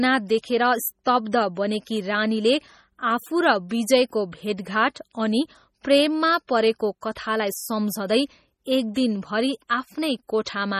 देखेर स्तब्ध बनेकी रानीले आफू र विजयको भेटघाट अनि प्रेममा परेको कथालाई सम्झँदै एक दिनभरि आफ्नै कोठामा